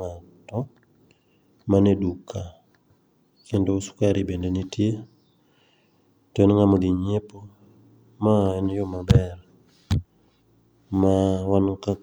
ng'ato mane duka kendo skari bende nitie, to en ng'ama odhi nyiepo. Ma en yo maber ma wan